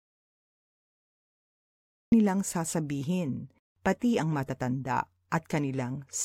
kanilang sasabihin, pati ang matatanda at kanilang